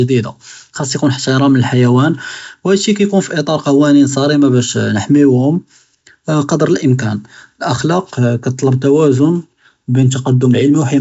גְ'דִידָה חַאס יְקוּן אֶסְתִיחְתָאם לֶחַיַואן וְהַדּ אֶשִּׁי כּיַקוּן פִּי אִטָּאר קְווַאנִין צַארְמָה בַּאש אה אה נְחַמִּיוּהּוּם אה קַדַר אֶלְאִמְקָאן אֶלְאַכְלַאק אה כּתְטַלֵב תַּוַאזוּן בֵּין תַקַדֻּם אֶלְעֵלְם